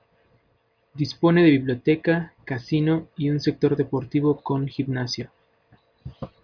Dispone de biblioteca, casino y un sector deportivo con gimnasio.